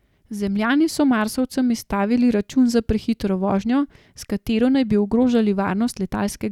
Zemljani so Marsovcem izstavili račun za prehitro vožnjo, s katero naj bi ogrožali varnost letalskega